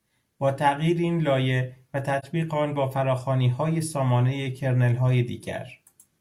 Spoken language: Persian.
با تغییر این لایه و تطبیق آن با فراخوانیهای سامانهٔ کرنلهای دیگر